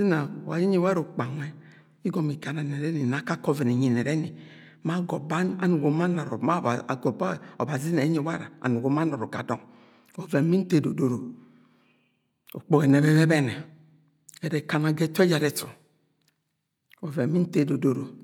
ina wa ayẹ ẹnyi warẹ ukpuga ngẹ igọmọ ikana nẹrẹni ina akakẹ ọvẹn inyi nẹrẹni ma agoba anugo ma nọrọ ma agọba ọbazi ina ẹnyi warẹ anugo ma nọrọ ga dọng ọvẹn bi nto edodoro ukpuga ẹnẹp ẹbẹbẹnẹ ẹrẹ ẹkana ga ẹtu ejara ẹtu ọvẹn bi nto edodoro